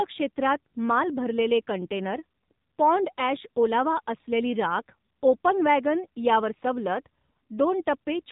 क्षेत्रात माल भरलेले कंटेनर, पाँड ॲश ओलावा असलेली राख ओपन वॅगन यावर सवलत, दोन टप्पे